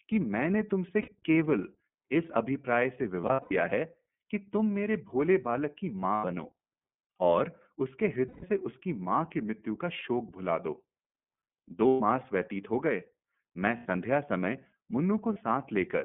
कि मैंने तुमसे केवल इस अभिप्राय से विवाह किया है कि तुम मेरे भोले बालक की मां बनो और उसके हृदय से उसकी मां की मृत्यु का शोक भुला दो दो मास व्यतीत हो गए मैं संध्या समय मुन्नु को साथ लेकर